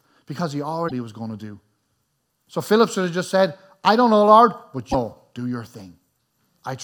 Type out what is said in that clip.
because he already he was going to do. So Philip should have just said, I don't know, Lord, but know, do your thing. I